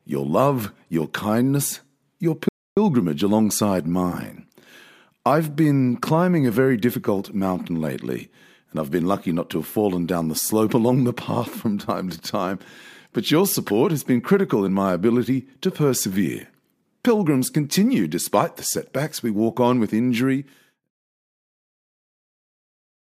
your love, your kindness, your pilgrimage alongside mine. I've been climbing a very difficult mountain lately, and I've been lucky not to have fallen down the slope along the path from time to time. But your support has been critical in my ability to persevere. Pilgrims continue despite the setbacks we walk on with injury and pain and hurt, much like